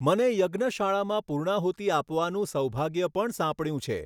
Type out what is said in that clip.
મને યજ્ઞશાળામાં પૂર્ણાહુતિ આપવાનું સૌભાગ્ય પણ સાંપડ્યું છે.